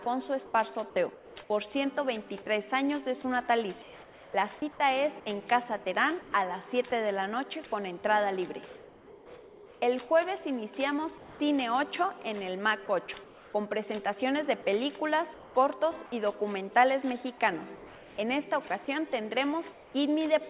Alfonso Esparzoteo por 123 años de su natalicio. La cita es en Casa Terán a las 7 de la noche con entrada libre. El jueves iniciamos Cine 8 en el MAC 8, con presentaciones de películas, cortos y documentales mexicanos. En esta ocasión tendremos Kidney Me the